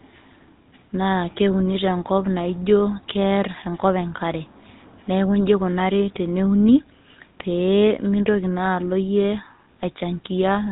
naa keuni tenkop naijo kerr enkop enkare neeku inji ikunari teneuni pee mintoki naa alo iyie aichangiyia